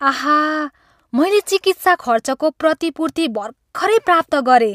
आहा! मैले चिकित्सा खर्चको प्रतिपूर्ति भर्खरै प्राप्त गरेँ।